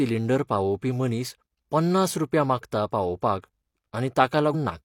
cylinder पावोवपी मनीस पन्नास रुपया मागता पावोवपाक आनी ताका लागून